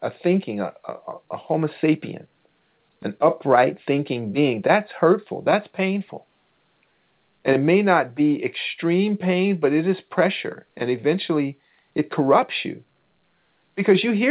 a thinking, a, a, a homo sapien, an upright thinking being, that's hurtful, that's painful. And it may not be extreme pain, but it is pressure. And eventually it corrupts you because you hear